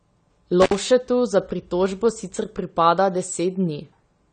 Lovšetu za pritožbo sicer pripada deset dni.